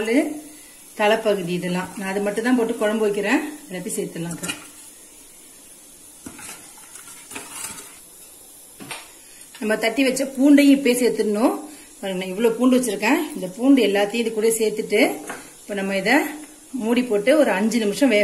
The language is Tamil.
தலைப்பகுதி இதெல்லாம் நான் அது மட்டும் தான் போட்டு குழம்பு வைக்கிறேன் எல்லாத்தையும் சேர்த்துடலாம் நம்ம தட்டி வச்ச பூண்டையும் இப்பயே சேர்த்துடணும் நான் இவ்வளோ பூண்டு வச்சிருக்கேன் இந்த பூண்டு எல்லாத்தையும் இது கூட சேர்த்துட்டு இப்போ நம்ம இதை மூடி போட்டு ஒரு அஞ்சு நிமிஷம் வேக